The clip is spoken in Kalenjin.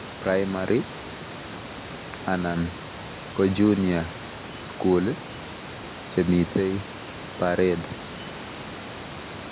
primary anan ko junior school lii chemiten